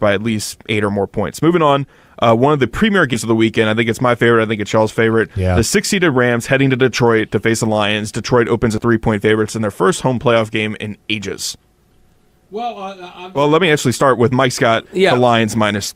by at least eight or more points. Moving on, uh, one of the premier games of the weekend. I think it's my favorite. I think it's y'all's favorite. Yeah. The six seeded Rams heading to Detroit to face the Lions. Detroit opens as three point favorites in their first home playoff game in ages. Well, uh, well, let me actually start with Mike Scott, yeah. the Lions minus